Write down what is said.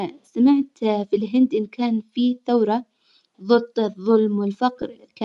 سمعت في الهند إن كان في ثورة ظد الظلم والفقر